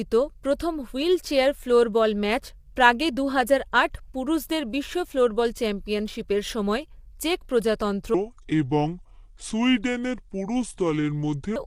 প্রথম wheelchair floorball match প্রাগে দুহাজার আট পুরুষদের বিশ্ব ফ্লোরবল চ্যাম্পিয়নশিপের সময় চেক প্রজাতন্ত্র এবং সুইডেনের পুরুষ দলের মধ্যে